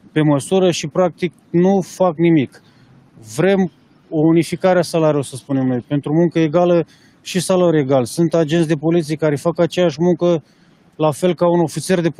pe măsură și practic nu fac nimic. Vrem o unificare a salariului, să spunem noi, pentru muncă egală și salariu egal. Sunt agenți de poliție care fac aceeași muncă la fel ca un ofițer de